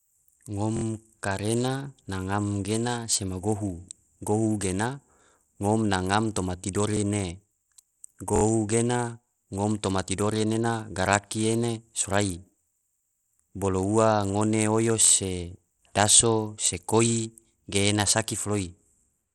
Ngom karena na ngam gena sema gohu, gohu gena ngom na ngam toma tidore ne, gohu gena ngom toma tidore nena garaki ene sorai, bolo ua ngone oyo se daso, se koi, ge ena saki foloi.